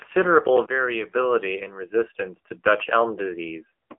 considerable variability in resistance to Dutch elm disease.